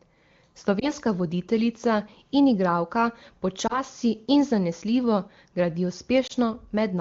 Slovenska voditeljica in igralka počasi in zanesljivo gradi uspešno